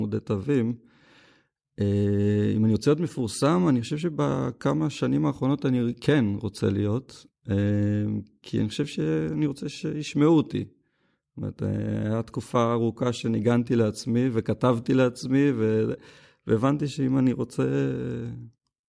העמודי תווים. אה, אם אני רוצה להיות מפורסם, אני חושב שבכמה שנים האחרונות אני כן רוצה להיות, אה, כי אני חושב שאני רוצה שישמעו אותי. זאת אומרת, אה, הייתה תקופה ארוכה שניגנתי לעצמי וכתבתי לעצמי, ו... והבנתי שאם אני רוצה